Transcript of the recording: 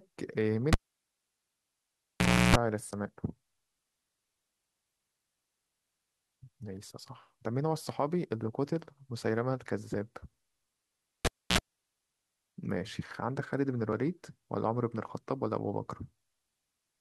إيه، مين رفع إلى السماء ليس صح طب مين هو الصحابي اللي قتل مسيلمة الكذاب ماشي عندك خالد بن الوليد ولا عمرو بن الخطاب ولا أبو بكر